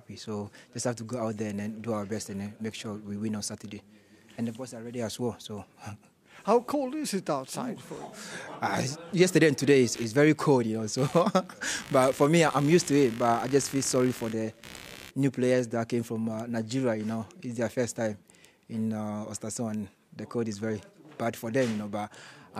happy. So just have to go out there and do our best and make sure we win on Saturday. And the boys are ready as well. So. How cold is it outside for you? Uh, yesterday and today is, is very cold, you know. So, but for me, I'm used to it. But I just feel sorry for the new players that came from uh, Nigeria. You know, it's their first time in uh, Ostersund. The cold is very bad for them, you know. But